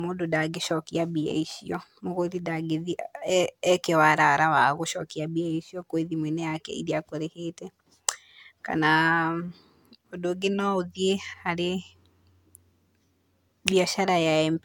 mũndũ ndangĩcokia mbia icio, múgũri ndangĩthi eke warara wa gũcokia mbia icio kwĩ thimũ-inĩ yake iria atarĩhĩte, kana ũndũ ũngĩ noũthiĩ harĩ, biacara ya